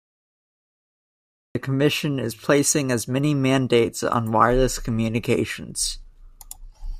commission is placing as many mandates on wireless communications.